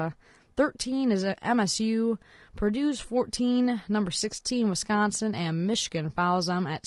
thirteen is MSU, Purdue's fourteen, number sixteen Wisconsin, and Michigan follows them at